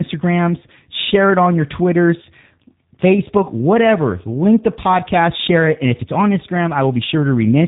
Instagrams, share it on your Twitters. Facebook, whatever. Link the podcast, share it. And if it's on Instagram, I will be sure to remention